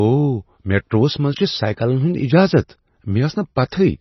اوہ! میٹروہس منٛز چھٗ سایکلن ہنٛد اجازت۔ مے٘ ٲس نہٕ پتہیہ؟